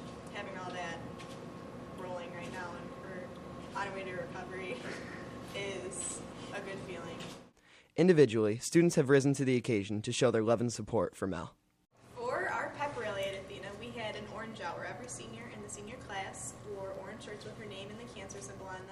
having all that rolling right now, and automated recovery is a good feeling. Individually, students have risen to the occasion to show their love and support for Mel. For our pep rally at Athena, we had an orange out where every senior in the senior class wore orange shirts with her name and the cancer symbol on